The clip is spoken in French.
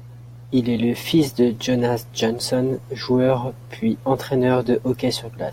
Il est le fils de Jonas Johnsson joueur puis entraîneur de hockey sur glace.